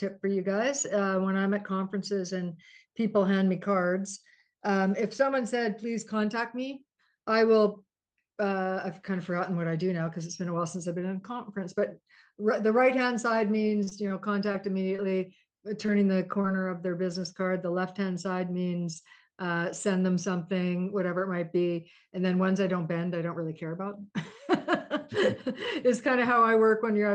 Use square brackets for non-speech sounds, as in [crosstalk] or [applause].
tip for you guys. Uh, when I'm at conferences and people hand me cards, um, if someone said, "Please contact me," I will uh, I've kind of forgotten what I do now because it's been a while since I've been in a conference. But r- the right hand side means you know contact immediately, uh, turning the corner of their business card. The left hand side means uh, send them something, whatever it might be. And then ones I don't bend, I don't really care about. [laughs] it's kind of how I work when you're at